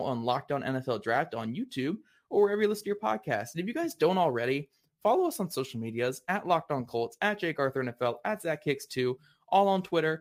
on Locked On NFL Draft on YouTube or wherever you listen to your podcast. And if you guys don't already, follow us on social medias at Locked On Colts, at Jake Arthur NFL, at Zach Hicks 2, all on Twitter.